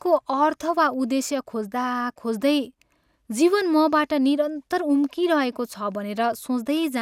अर्थ वा उद्देश्य खोज्दा खोज्दै जीवन मबाट निरन्तर उम्किरहेको छ भनेर सोच्दैँजाँदा